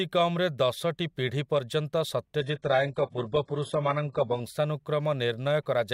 ଅତିକମ୍‌ରେ ଦଶଟି ପିଢ଼ି ପର୍ଯ୍ୟନ୍ତ ସତ୍ୟଜିତ୍ ରାୟଙ୍କ ପୂର୍ବପୁରୁଷମାନଙ୍କ ବଂଶାନୁକ୍ରମ ନିର୍ଣ୍ଣୟ